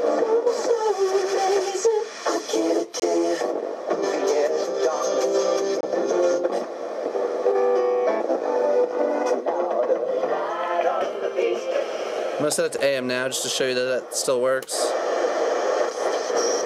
I'm gonna set it to AM now just to show you that that still works.